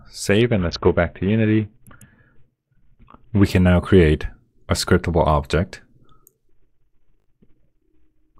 Save and let's go back to Unity we can now create a scriptable object.